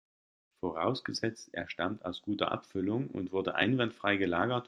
Vorausgesetzt, er stammt aus guter Abfüllung und wurde einwandfrei gelagert,